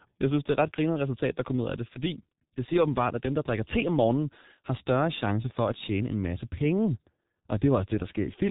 Jeg synes, det er ret grinerende resultat, der kommer ud af det, fordi det siger åbenbart, at dem, der drikker te om morgenen, har større chance for at tjene en masse penge. Og det er også det, der sker i filmen.